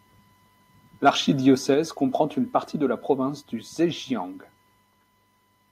L'archidiocèse comprend une partie de la province du Zhejiang.